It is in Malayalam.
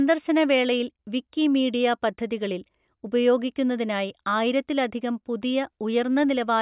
സന്ദർശന വേളയിൽ വിക്കിമീഡിയ പദ്ധതികളിൽ ഉപയോഗിക്കുന്നതിനായി ആയിരത്തിലധികം പുതിയ, ഉയർന്ന